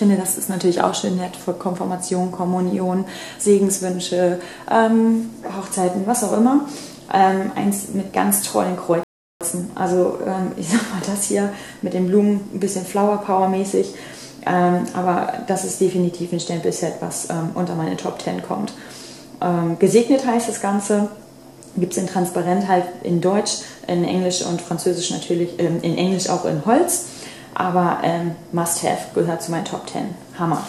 finde, das ist natürlich auch schön nett für Konfirmation, Kommunion, Segenswünsche, ähm, Hochzeiten, was auch immer. Ähm, eins mit ganz tollen Kreuzen. Also ähm, ich sag mal das hier mit den Blumen, ein bisschen Flower Power mäßig. Ähm, aber das ist definitiv ein Stempelset, was ähm, unter meine Top 10 kommt. Ähm, gesegnet heißt das Ganze. Gibt es in Transparent halt in Deutsch, in Englisch und Französisch natürlich, ähm, in Englisch auch in Holz. Aber ähm, Must Have gehört zu meinen Top 10. Hammer.